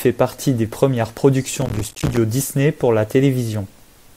fait partie des premières productions du studio Disney pour la télévision.